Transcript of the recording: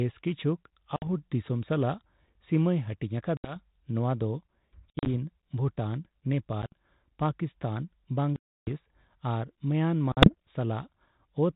ᱵᱮᱥ ᱠᱤᱪᱷᱩᱠ ᱟᱹᱦᱩᱴ ᱫᱤᱥᱚᱢ ᱥᱟᱞᱟᱜ ᱥᱤᱢᱟᱹᱭ ᱦᱟᱹᱴᱤᱧ ᱟᱠᱟᱫᱟ; ᱱᱚᱣᱟ ᱫᱚ ᱪᱤᱱ, ᱵᱷᱩᱴᱟᱱ, ᱱᱮᱯᱟᱞ, ᱯᱟᱠᱤᱥᱛᱷᱟᱱ, ᱵᱟᱝᱞᱟᱫᱮᱥ ᱟᱨ ᱢᱟᱭᱟᱱᱢᱟᱨ ᱥᱟᱞᱟᱜ ᱚᱛ